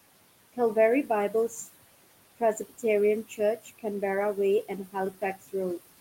Calvary Bibles Presbyterian Church Canberra Way and Halifax Road